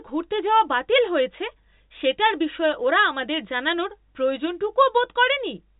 ঘুরতে যাওয়া বাতিল হয়েছে, সেটার বিষয়ে ওরা আমাদের জানানোর প্রয়োজনটুকুও বোধ করেনি।